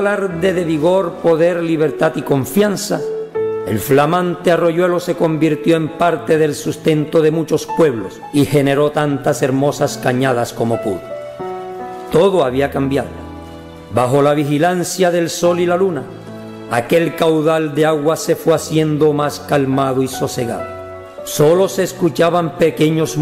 alarde de vigor, poder, libertad y confianza, el flamante arroyuelo se convirtió en parte del sustento de muchos pueblos y generó tantas hermosas cañadas como pudo. Todo había cambiado. Bajo la vigilancia del sol y la luna, aquel caudal de agua se fue haciendo más calmado y sosegado. Solo se escuchaban pequeños